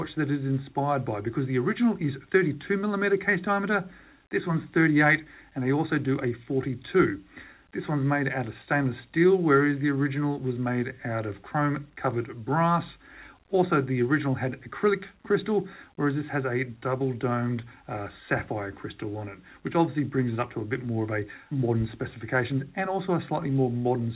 watch that is inspired by because the original is 32 millimeter case diameter, this one's 38, and they also do a 42. This one's made out of stainless steel, whereas the original was made out of chrome covered brass. Also, the original had acrylic crystal, whereas this has a double domed uh, sapphire crystal on it, which obviously brings it up to a bit more of a modern specifications and also a slightly more modern